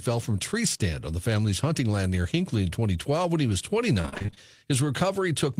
fell from tree stand on the family's hunting land near Hinckley in 2012 when he was 29. His recovery took